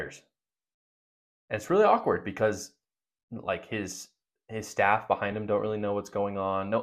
And it's really awkward because like his his staff behind him don't really know what's going on. No,